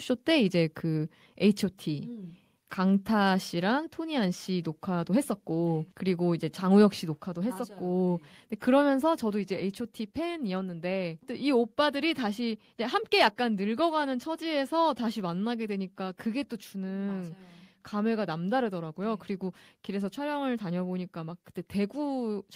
줍쇼때 이제 그 H.O.T. 음. 강타 씨랑 토니안 씨 녹화도 했었고 네. 그리고 이제 장우혁 씨 녹화도 했었고 네. 근데 그러면서 저도 이제 H.O.T 팬이었는데 또이 오빠들이 다시 함께 약간 늙어가는 처지에서 다시 만나게 되니까 그게 또 주는 맞아요. 감회가 남다르더라고요. 네. 그리고 길에서 촬영을 다녀보니까 막 그때 대구